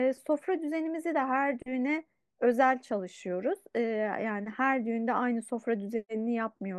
sofra düzenimizi de her düğüne özel çalışıyoruz. E, yani her düğünde aynı sofra düzenini yapmıyoruz.